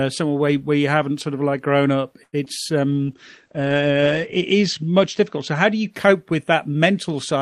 somewhere where, where you haven't sort of like grown up, it's um, uh, it is much difficult. So how do you cope with that mental side